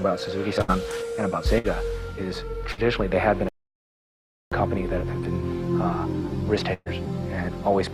about Suzuki-san and about Sega is traditionally they have been a company that have been uh, risk takers and always